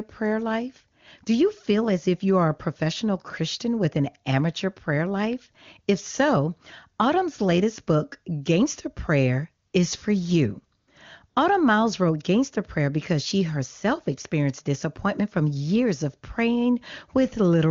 prayer life? Do you feel as if you are a professional Christian with an amateur prayer life? If so, Autumn's latest book, Gangster Prayer, is for you. Autumn Miles wrote Gangster Prayer because she herself experienced disappointment from years of praying with little